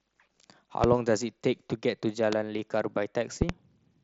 how long does it take to get to Jalan Lekar by taxi